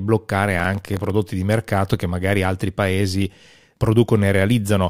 bloccare anche prodotti di mercato che magari altri paesi producono e realizzano.